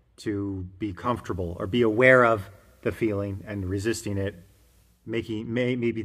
to be comfortable or be aware of the feeling and resisting it, making may, maybe